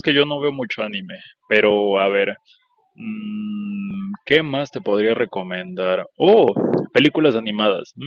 que yo no veo mucho anime, pero a ver, mm, ¿qué más te podría recomendar? Oh, películas animadas, mm,